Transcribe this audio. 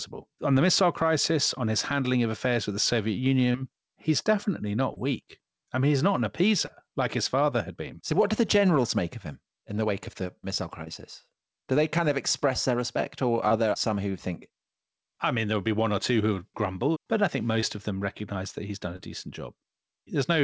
implausible. On the missile crisis, on his handling of affairs with the Soviet Union, he's definitely not weak. I mean, he's not an appeaser like his father had been. So, what do the generals make of him in the wake of the missile crisis? Do they kind of express their respect, or are there some who think? I mean, there would be one or two who would grumble, but I think most of them recognize that he's done a decent job. There's no